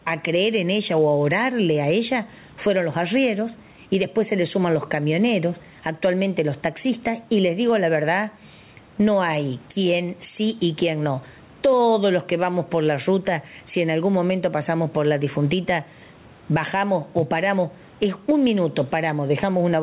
a creer en ella o a orarle a ella fueron los arrieros y después se le suman los camioneros, actualmente los taxistas y les digo la verdad, no hay quién sí y quién no. Todos los que vamos por la ruta, si en algún momento pasamos por la difuntita, bajamos o paramos es un minuto, paramos, dejamos una